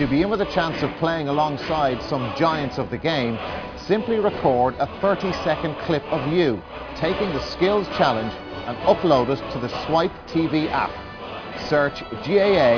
be in with a chance of playing alongside some giants of the game, simply record a 30-second clip of you taking the skills challenge and upload it to the Swipe TV app. Search GAA